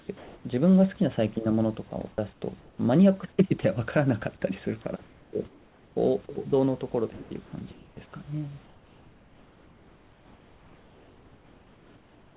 すけど、自分が好きな最近のものとかを出すと、マニアックすぎて分からなかったりするから、こう、王道のところでっていう感じですかね。